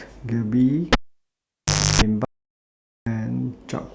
Galbi Bibimbap and Jokbal